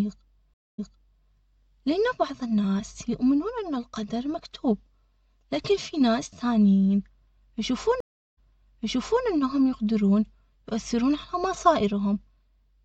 لأنه بعض الناس يؤمنون أن القدر مكتوب، لكن فيه ناس ثانيين يشوفون إنهم يقدرون يؤثرون على مصائرهم